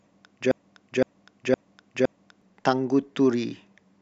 Tanguturi